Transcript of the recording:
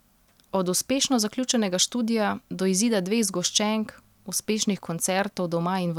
Od uspešno zaključenega študija do izida dveh zgoščenk, uspešnih koncertov doma in